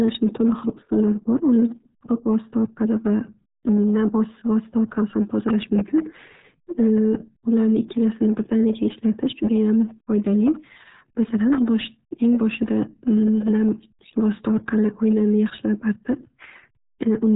tozalashni turli xil usullari bor. Uni quruq vosita orqali va nam vosita orqali ham tozalash mumkin. Ularni ikkalasini birdaniga ishlatish judayam foydali. Masalan eng boshida nam vosita orqali oynani yaxshilab artib